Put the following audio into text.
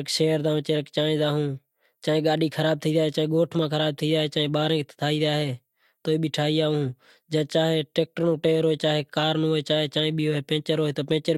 شہر جائوں گوٹھ جائوں، گاڈی خراب تھے جائے تو بھی ٹھائی آئوں تو کار ٹریکٹر نو ٹائر ہوئے پنچر ہوئے تو پنچر